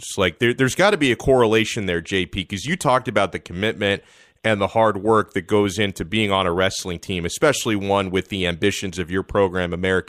Like, there, there's got to be a correlation there, JP, because you talked about the commitment and the hard work that goes into being on a wrestling team, especially one with the ambitions of your program, American